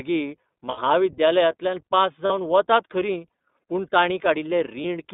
भुरगीं म्हाविद्यालयांतल्यान पास जावन वतात खरीं, पूण ताणीं काडिल्लें रीण